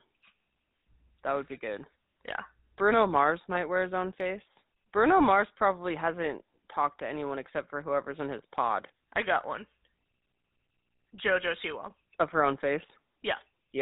That would be good. Yeah. Bruno Mars might wear his own face. Bruno Mars probably hasn't talked to anyone except for whoever's in his pod. I got one. Jojo Siwa. Of her own face? Yeah.